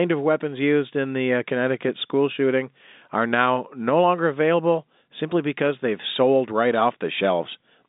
of weapons used in the uh, Connecticut school shooting are now no longer available simply because they've sold right off the shelves.